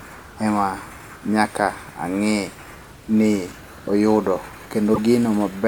ema nyaka ang'i ni oyudo. Kendo gino